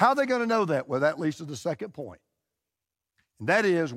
How are they going to know that? Well, that leads to the second point. And that is,